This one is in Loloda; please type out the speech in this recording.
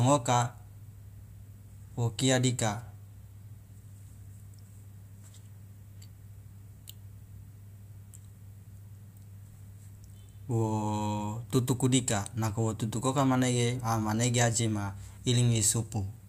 oka okia dika wo tutuku dika nako wo tutukoka manege a manege aje ma ilingi isupu